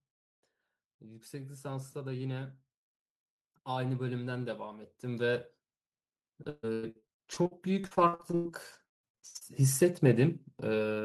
Yüksek lisansta da yine aynı bölümden devam ettim ve e, çok büyük farklılık s- hissetmedim. E,